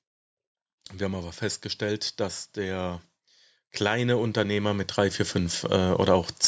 wir haben aber festgestellt, dass der kleine Unternehmer mit drei, vier, fünf äh, oder auch